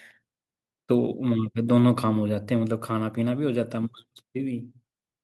तो वहाँ पे दोनों काम हो जाते हैं मतलब खाना पीना भी हो जाता है मस्ती भी